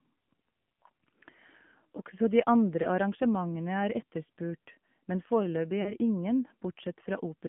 Også de andre arrangementene er etterspurt, men foreløpig er ingen bortsett fra